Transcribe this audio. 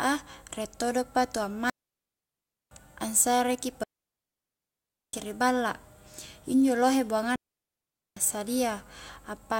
a riek todo pa tu ammaca angsareki ki ri balla, injo lohe todo buangang passadia appada